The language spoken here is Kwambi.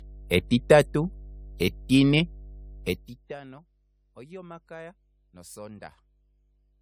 etitatu, etine, etitano, olyomakaya, osoondaha